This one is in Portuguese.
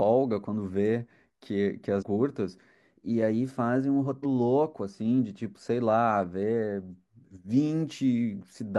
empolga quando vê que, que as curtas e aí fazem um roteiro louco assim, de tipo, sei lá, ver 20